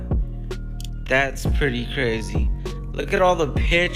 That's pretty crazy. Look at all the pitchers